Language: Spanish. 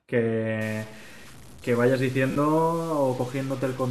que que vayas diciendo o cogiéndote el